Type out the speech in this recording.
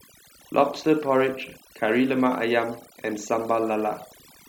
Lobster Porridge Kari Lemak Ayam and Sambal Lala